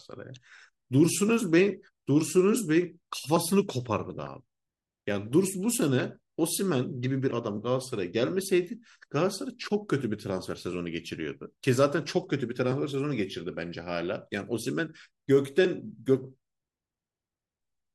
Galatasaray'a Dursun Özbey'in Dursun Özbey'in kafasını kopardı yani Durs bu sene Osimhen gibi bir adam Galatasaray'a gelmeseydi Galatasaray çok kötü bir transfer sezonu geçiriyordu. Ki zaten çok kötü bir transfer sezonu geçirdi bence hala. Yani Osimhen gökten gök